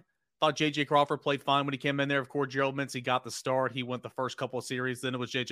Thought JJ Crawford played fine when he came in there. Of course, Gerald Mincey got the start. He went the first couple of series. Then it was JJ